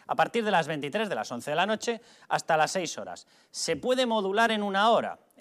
a partir de las 23, de las 11 de la noche, hasta las 6 horas. Se puede modular en una hora,